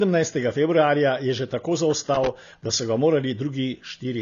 Sedemnajstega februarja je že tako zaostal, da so ga morali drugi štirje